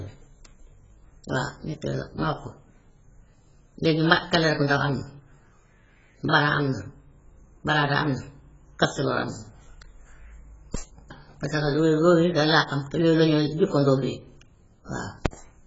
ji. Waa ñett yooyu la ma wax ko, léegi mba- keleere gu ndaw am na, mbana am na, baraada am na, kastiloor am na, parce que loolu yooyu daal laa xam te yooyu la ñuy jëfandoo fii waa.